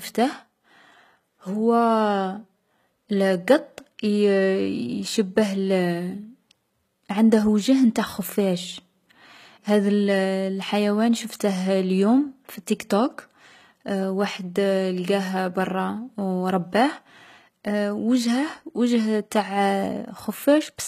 شفته هو القط يـ يشبّه لـ عنده وجه نتاع خفاش. هاذ الـ الحيوان شفته اليوم في تيكتوك. واحد لقاه برا و ربّاه. وجهه وجه نتاع خفاش